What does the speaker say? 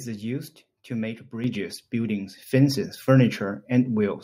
is used to make bridges, buildings, fences, furniture and wheels.